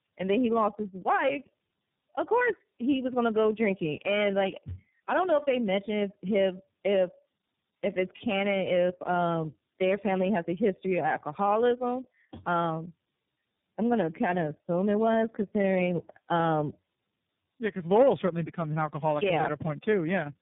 and then he lost his wife, of course he was gonna go drinking, and like I don't know if they mentioned if, if if if it's canon if um their family has a history of alcoholism. Um, I'm gonna kind of assume it was considering. Um, yeah, because Laurel certainly becomes an alcoholic yeah. at a later point too. Yeah.